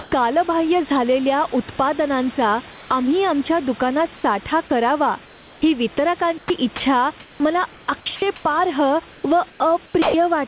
कालबाह्य झालेल्या उत्पादनांचा आम्ही आमच्या दुकानात साठा करावा ही वितरकांची इच्छा मला आक्षेपार्ह व अप्रिय